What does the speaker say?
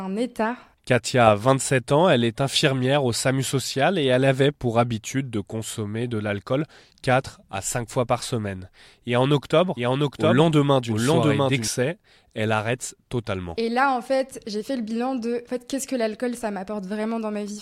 un état Katia a 27 ans, elle est infirmière au SAMU social et elle avait pour habitude de consommer de l'alcool 4 à 5 fois par semaine. Et en octobre, au lendemain d'une soirée d'excès, elle arrête totalement. Et là, en fait, j'ai fait le bilan de fait, qu'est-ce que l'alcool, ça m'apporte vraiment dans ma vie.